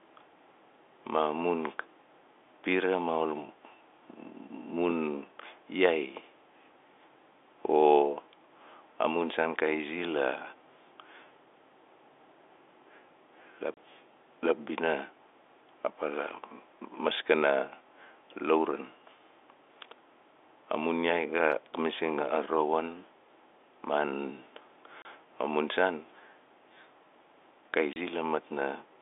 ma amun pira ma ol mun yaai o a mun saan ka izi la- la bina la maskana lauran. A mun yaai xa masing a rouwan man amun saan, ka izi la matna